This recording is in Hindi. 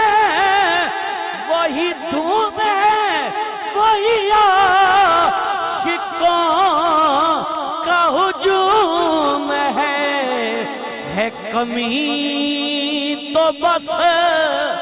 है वही धूम है वही शिकों का हजूम है है कमी तो बस